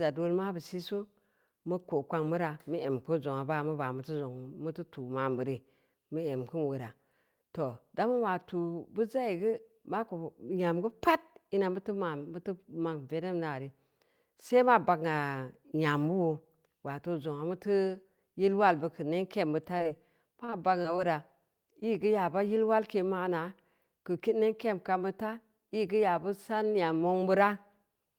zad weed mabu sisu mu ko’ kpang mura mu em poo zongna bangn mu ba wutu, mu tu tu’ ma’n beure mu em kun weura too, damu ma’ tu’ bu za’ igeu mako nyam geu pad ina muteu ma’n veneb nearest, see ma bagna nyam wuu wato zongna mutu yil walbu keu neb ke’em bid ta re, maa bagna weura ii geu yaaba yil walke yau ma’na keu reb keem ko’aw bid ta, ii geu yaa bus an nyam nwong bira,